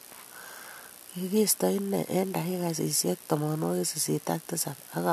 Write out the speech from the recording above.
Kikiisto inne eng dakikaiyatab tamanwokik sisit ak tisab